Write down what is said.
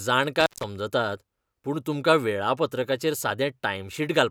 जाणकार समजतात, पूण तुमकां वेळापत्रकाचेर सादें टायमशीट घालपाक